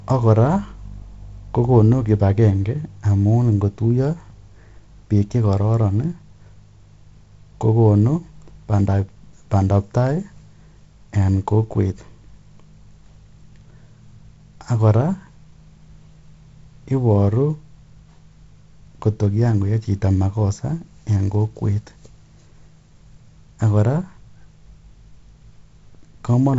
Ak kora ko konu kip agenge amun ngo tuya piik che kararan ko konu pandaptai en kokwet. Ak kora, iparu ngot ko kikakoyaen chito makosa en kokwet. Ak kora kamanut